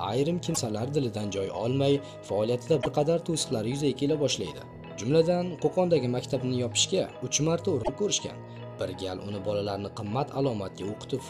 ayrim kimsalar dilidan joy olmay faoliyatida bir qadar to'siqlar yuzaga kela boshlaydi jumladan qo'qondagi maktabni yopishga uch marta urinib ko'rishgan bir gal uni bolalarni qimmat alomatga o'qitib